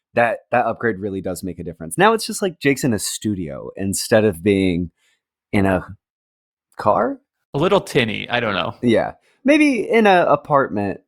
that that upgrade really does make a difference. Now it's just like Jake's in a studio instead of being in a car. A little tinny. I don't know. Yeah, maybe in an apartment